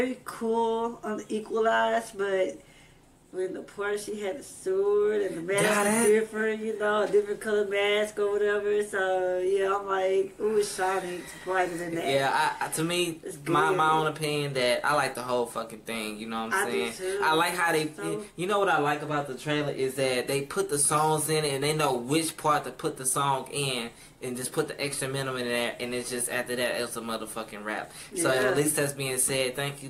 cool on the Equalize, but when the part she had the sword and the mask was different, you know, a different color mask or whatever. So yeah, I'm like, ooh, it's shiny, brighter than that. Yeah, I, to me, my my own opinion that I like the whole fucking thing. You know what I'm saying? I, do too. I like how they, so, you know what I like about the trailer is that they put the songs in and they know which part to put the song in. And just put the extra minimum in there, and it's just after that, it's a motherfucking rap. Yeah. So at least that's being said. Thank you